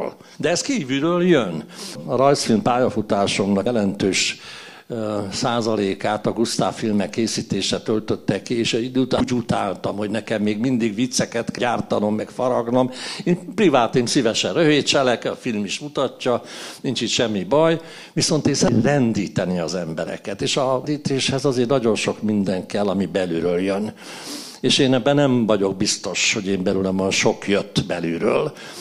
De ez kívülről jön. A rajzfilm pályafutásomnak jelentős százalékát a Gusztáv filmek készítése töltötte ki, és egy idő után úgy utáltam, hogy nekem még mindig vicceket gyártanom, meg faragnom. Én privát, én szívesen röhétselek, a film is mutatja, nincs itt semmi baj, viszont én megrendíteni az embereket, és a megrendítéshez azért nagyon sok minden kell, ami belülről jön és én ebben nem vagyok biztos, hogy én belőlem a sok jött belülről.